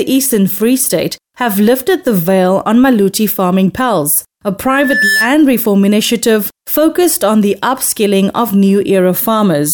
the Eastern Free State have lifted the veil on Maluti Farming PALS, a private land reform initiative focused on the upskilling of new era farmers.